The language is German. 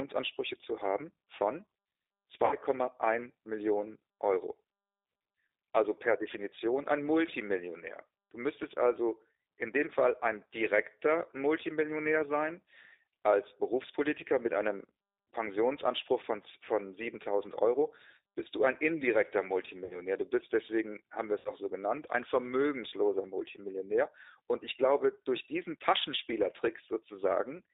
Pensionsansprüche zu haben von 2,1 Millionen Euro. Also per Definition ein Multimillionär. Du müsstest also in dem Fall ein direkter Multimillionär sein, als Berufspolitiker mit einem Pensionsanspruch von, von 7000 Euro bist du ein indirekter Multimillionär. Du bist deswegen, haben wir es auch so genannt, ein vermögensloser Multimillionär. Und ich glaube, durch diesen Taschenspielertrick sozusagen